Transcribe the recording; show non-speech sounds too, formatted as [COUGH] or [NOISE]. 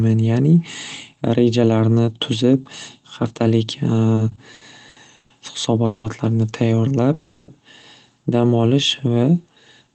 ya'ni rejalarni tuzib xaftalik [HESITATION] hisobotlarni tayyorlab dam olish va